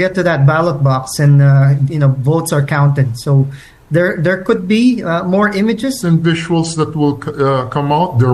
get to that ballot box and uh, you know votes are counted. So there there could be uh, more images and visuals that will uh, come out. There